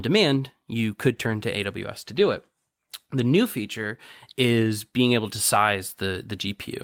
demand, you could turn to AWS to do it the new feature is being able to size the the GPU.